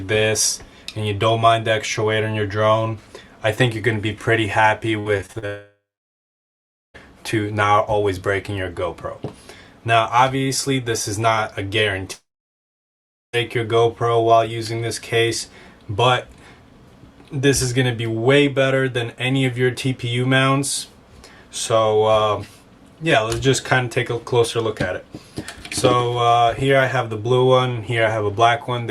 this and you don't mind the extra weight on your drone, I think you're going to be pretty happy with uh, to not always breaking your GoPro. Now obviously this is not a guarantee, break your GoPro while using this case, but this is going to be way better than any of your TPU mounts. So uh, yeah, let's just kind of take a closer look at it. So uh, here I have the blue one, here I have a black one.